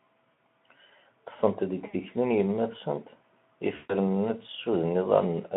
Ṭfent deg tikli n yemma-tsent ifernen ad tessuden iḍarren n